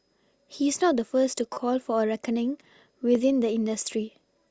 he's not the first to call for a reckoning within the industry